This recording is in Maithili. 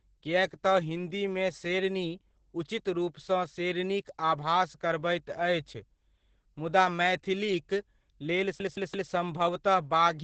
किएक तँ हिन्दीमे 'शेरनी' उचित रूपसँ 'शेरनी'क आभास करबैत अछि, मुदा मैथिलीक लेल सम्भवतह 'बाघिन'